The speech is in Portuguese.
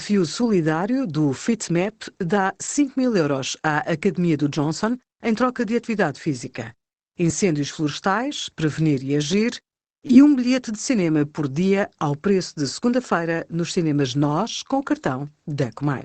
solidário do FitMap dá 5 mil euros à Academia do Johnson em troca de atividade física. Incêndios florestais, prevenir e agir, e um bilhete de cinema por dia ao preço de segunda-feira nos cinemas Nós com o cartão DECO.